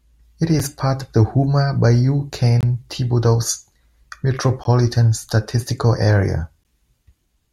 It is part of the Houma-Bayou Cane-Thibodaux Metropolitan Statistical Area.